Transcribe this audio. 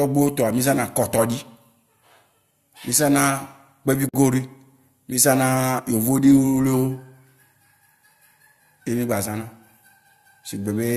tɔgbuiwó tɔa. Mí zã na akɔtɔ ɖi. Mí zã na kpevi goɖui. Mí zã na yovoɖi wuwlui wó ye mí gba zã na, sigbe be